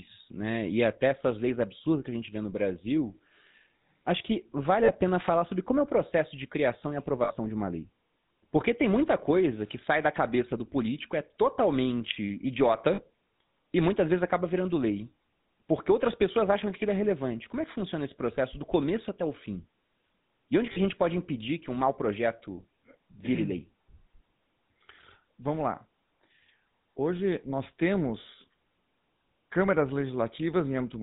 né, e até essas leis absurdas que a gente vê no Brasil, acho que vale pena falar sobre como é o processo de criação e aprovação de uma lei. Porque tem muita coisa que sai da cabeça do político, é totalmente idiota, e muitas vezes acaba virando lei. Porque outras pessoas acham que aquilo é relevante. Como é que funciona esse processo do começo até o fim? E onde que gente pode impedir que um mau projeto vire lei? Vamos lá. Hoje nós temos câmaras legislativas em âmbito